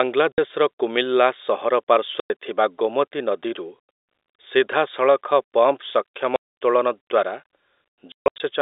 ବାଂଲାଦେଶର କୁମିଲ୍ଲା ସହର ପାର୍ଶ୍ୱରେ ଥିବା ଗୋମତୀ ନଦୀରୁ, ସିଧାସଳଖ ପମ୍ପ ସକ୍ଷମ ଉତ୍ତୋଳନ ଦ୍ୱାରା ଜଳସେଚନ